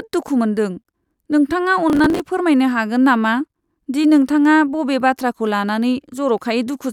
दुखु मोनदों। नोंथाङा अन्नानै फोरमायनो हागोन नामा दि नोंथाङा बबे बाथ्राखौ लानानै जरखायै दुखु